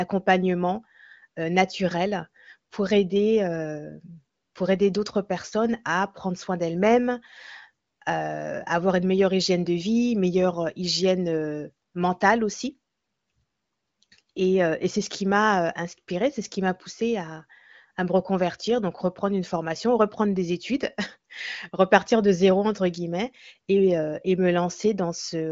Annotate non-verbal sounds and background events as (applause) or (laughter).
l'accompagnement naturel pour aider, pour aider d'autres personnes à prendre soin d'elles-mêmes, avoir une meilleure hygiène de vie, meilleure hygiène mentale aussi, et, c'est ce qui m'a inspiré, c'est ce qui m'a poussé à, me reconvertir, donc reprendre une formation, reprendre des études, (laughs) repartir de zéro, entre guillemets, et, me lancer dans,